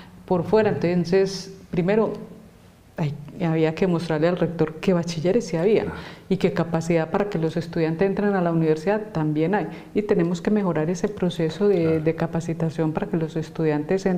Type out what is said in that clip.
por fuera. Entonces, primero, había que mostrarle al rector qué bachilleres sí había y qué capacidad para que los estudiantes entren a la universidad también hay. Y tenemos que mejorar ese proceso de, capacitación para que los estudiantes